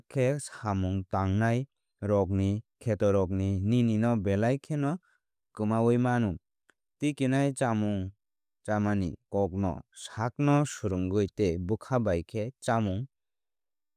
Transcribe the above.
khe samung tangnairokni khetorokni nini no belai kheno kwmawi mano. Tikinai chamung chamani kokno sakno swrwngwi tei bwkha bai khe chongmung